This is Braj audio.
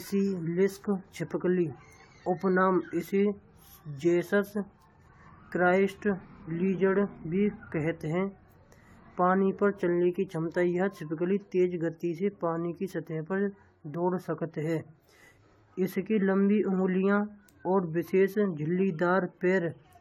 रेसलख चिपकली उपनाम इसे जीसस क्राइस्ट लिजर्ड भी कहते हैं। पानी पर चलने की क्षमता। यह चिपकली तेज गति से पानी की सतह पर दौड़ सकते हैं, इसकी लंबी उंगलियां और विशेष झीलदार पैर